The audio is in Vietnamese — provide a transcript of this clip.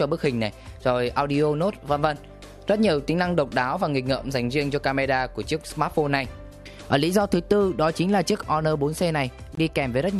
cho bức hình này, rồi audio note vân vân. Rất nhiều tính năng độc đáo và nghịch ngợm dành riêng cho camera của chiếc smartphone này. Ở lý do thứ tư đó chính là chiếc Honor 4C này đi kèm với rất